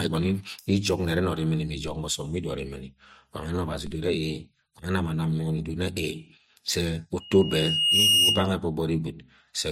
nwe egọnọ ijog none ni orimini mi ijog ma osọm mida orimini wang nwe ẹna ọbazi udon ndot nẹ-e se utu me bi nvuko bange gbogbon gwud se